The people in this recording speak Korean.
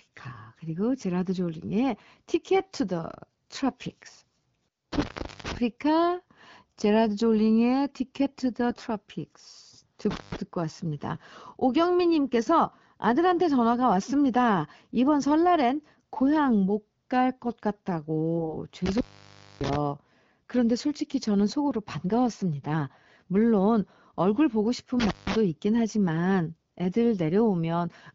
아프리카 그리고 제라드 졸링의 티켓 투 더 트라픽스. 아프리카, 제라드 졸링의 티켓 투 더 트라픽스 두 듣고 왔습니다. 오경민 님께서 아들한테 전화가 왔습니다. 이번 설날엔 고향 못 갈 것 같다고 죄송하다고요. 그런데 솔직히 저는 속으로 반가웠습니다. 물론 얼굴 보고 싶은 있긴 하지만 애들 내려오면